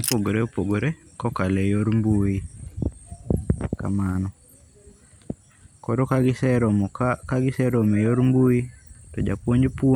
opogore opogore kokale yor mbuyi kamano. Koro kaa giseromo e yor mbui to ja puonj puonjo